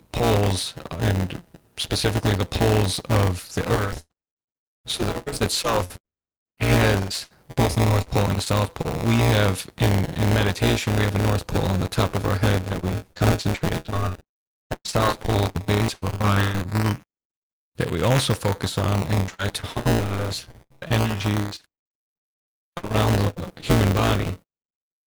poles, and specifically the poles of the Earth. So the Earth itself has both a north pole and a south pole. We have in in meditation, we have a north pole on the top of our head that we concentrate on and a south pole, the base of our body and the root that we also focus on and try to harmonize the energies around the human body.